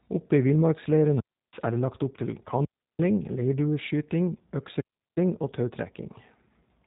Oppe i villmarksleiren lagt opp til kanopadling, leirdueskyting, øksekasting og tautrekking.